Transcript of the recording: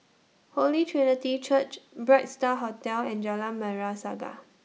Holy Trinity Church Bright STAR Hotel and Jalan Merah Saga